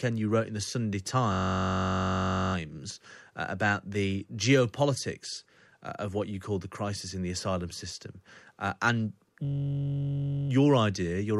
weekend you wrote in the Sunday Times about the geopolitics of what you call the crisis in the asylum system. Uh, and your idea, your